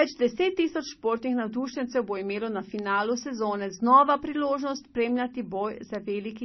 Več deset tisoč športnih navdušencev bo imelo na finalu sezone znova priložnost spremljati boj za veliki